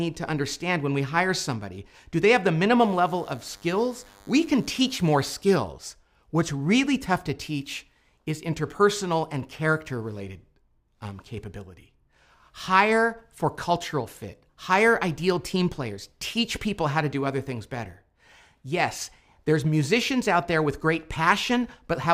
need to understand when we hire somebody, do they have the minimum level of skills? We can teach more skills. What's really tough to teach is interpersonal and character related um, capability. Hire for cultural fit. Hire ideal team players. Teach people how to do other things better. Yes, there's musicians out there with great passion, but have